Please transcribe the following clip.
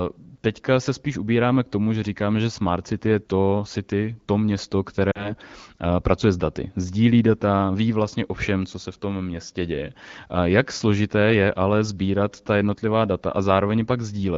Teďka se spíš ubíráme k tomu, že říkáme, že Smart City je to city, to město, které eh, pracuje s daty. Sdílí data, ví vlastně o všem, co se v tom městě děje. Jak složité je ale sbírat ta jednotlivá data a zároveň pak sdílet,